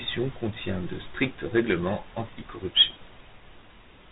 contient de strict règlements anti-corruption.